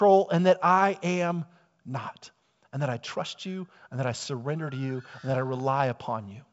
and that I am not, and that I trust you, and that I surrender to you, and that I rely upon you.